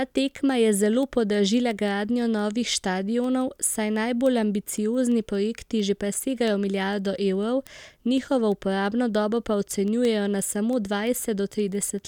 tekma je zelo podražila gradnjo novih štadionov, saj najbolj ambiciozni projekti že presegajo milijardo evrov, njihovo uporabno dobo pa ocenjujejo na samo dvajset do trideset